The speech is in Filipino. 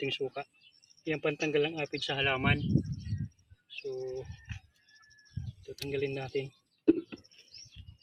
suka. Yan pantanggal ng aphids sa halaman. So, tanggalin natin